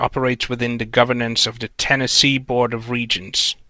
operates within the governance of the Tennessee Board of Regents.